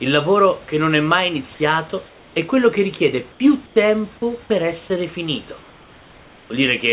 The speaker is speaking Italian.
il lavoro che non è mai iniziato è quello che richiede più tempo per essere finito. Vuol dire che